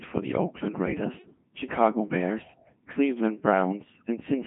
for the Oakland Raiders, Chicago Bears, Cleveland Browns, and